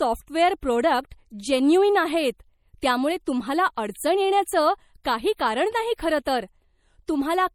Software product genuine आहेत, त्यामुळे तुम्हाला अडचण येण्याचं काही कारण नाही खरंतर. तुम्हाला